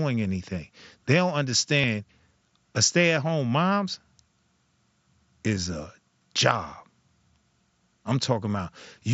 doing anything. They don't understand a stay-at-home mom's is a job. I'm talking about you